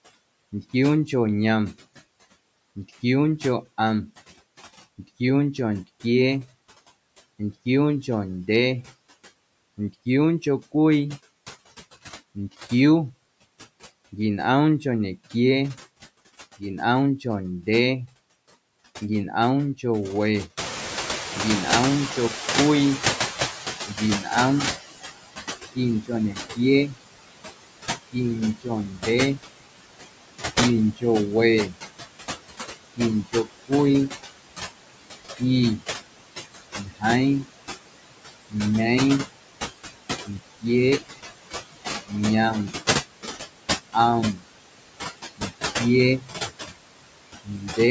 ntquiuuncho yom, ntquiuuncho ꞌom, ntquiuuncho ntquiee, ntquiuuncho ndyee, ntquiuuncho we, ntquiuuncho cwii, ntquiuu, nquinꞌoomncho ñequiee, nquinꞌoomncho ndyee, nquinꞌoomncho we, nquinꞌoomncho cwii, nquinꞌoom, quinchoñequiee, quinchondyee, quinchowe, quinchocwii, qui, ñjeeⁿ, ñeeⁿ, ntquieeꞌ, yom, ꞌom, ntquiee, ndyee,